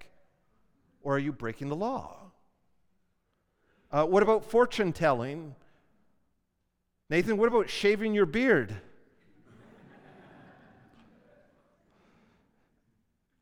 Or are you breaking the law? Uh, what about fortune telling? Nathan, what about shaving your beard?